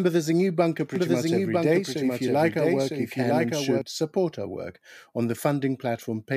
there's a new bunker pretty much every day, so if you like our work, you can and should support our work on the funding platform